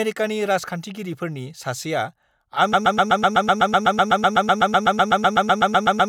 आमेरिकानि राजखान्थिगिरिफोरनि सासेया